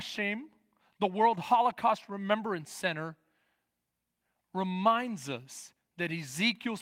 Vashem, the World Holocaust Remembrance Center, reminds us that Ezekiel's